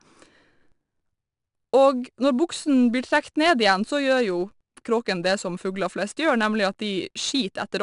Og når buksene blir trekt ned igjen så gjør jo kråkene det som fulger flest gjør, nemlig at de skiter etter